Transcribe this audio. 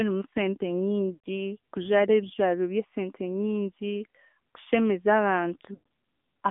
erimu sente nyingi, kujwara ebijwaro by'esente nyingi kushemeza abantu,